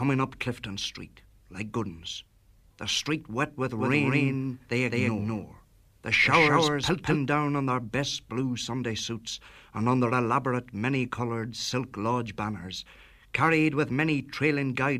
coming up Clifton Street, like guns. The street wet with rain, they ignore the showers pelting down on their best blue Sunday suits and on their elaborate many coloured silk lodge banners, carried with many trailing guide